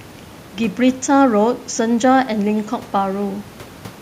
Gibraltar Road Senja and Lengkok Bahru